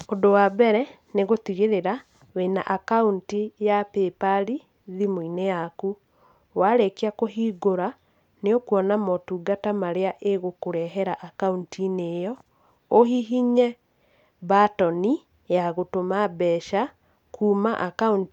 Ũndũ wambere nĩ gũtigĩrĩra wĩna akaunti ya paypal thimũ-inĩ yaku. Warĩkia kũhingũra nĩ ũkuona motungata marĩa ĩgũkũrehera akaunti-inĩ ĩyo, ũhihinye mbatoni ya gũtũma mbeca kuuma akaunti-inĩ